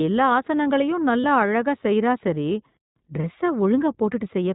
எல்லா ஆசனங்களையும் நல்லா அழகா செய்றா சரி... ட்ரெஸ்ஸ ஒழுங்கா போட்டுட்டு